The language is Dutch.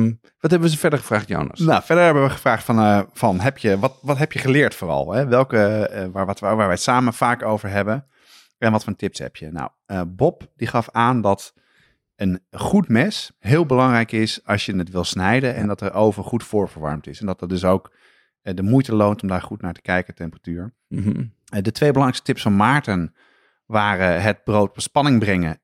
wat hebben we ze verder gevraagd, Jonas? Nou, verder hebben we gevraagd van, van heb je, wat, wat heb je geleerd vooral? Hè? Welke, waar, wat, waar, waar wij samen vaak over hebben. En wat voor tips heb je? Nou, Bob die gaf aan dat een goed mes heel belangrijk is als je het wil snijden en dat de oven goed voorverwarmd is. En dat dat dus ook eh, de moeite loont om daar goed naar te kijken, temperatuur. Mhm. Eh, de twee belangrijkste tips van Maarten waren het brood op spanning brengen